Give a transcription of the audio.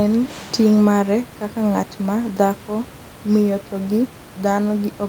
en ting' mare kaka ng'at ma ,dhako, miyo to gi dhano gi